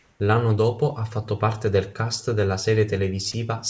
L'anno dopo ha fatto parte del cast della serie televisiva